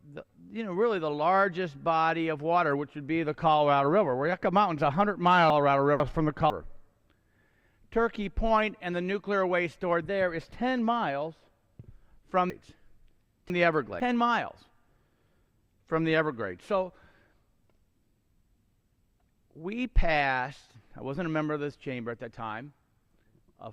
the you know, really the largest body of water, which would be the Colorado River. Where Yucca Mountain's 100 miles from the Colorado River. Turkey Point and the nuclear waste stored there is 10 miles from the Everglades. 10 miles from the Everglades. So we passed, I wasn't a member of this chamber at that time, a